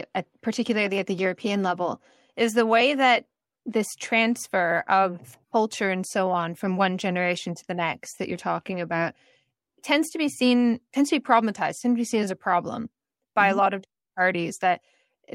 at, particularly at the European level, is the way that this transfer of culture and so on from one generation to the next that you're talking about tends to be seen tends to be problematized, tends to be seen as a problem by mm-hmm. a lot of parties that